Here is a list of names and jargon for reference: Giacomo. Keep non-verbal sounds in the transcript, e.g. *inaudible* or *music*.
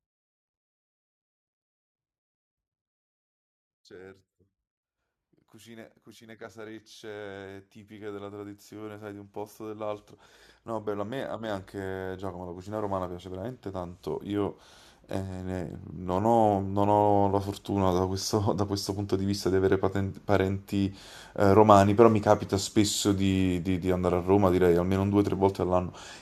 certo. Cucine, cucine casarecce tipiche della tradizione, sai, di un posto o dell'altro. No, bello, a me, a me anche, Giacomo, la cucina romana piace veramente tanto. Io eh, ne- non ho, non ho la fortuna da questo, *laughs* da questo punto di vista di avere paten- parenti eh, romani, però mi capita spesso di, di- di andare a Roma, direi almeno un due o tre volte all'anno.